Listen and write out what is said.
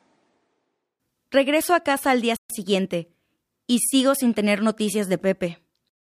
Regreso a casa al día siguiente y sigo sin tener noticias de Pepe.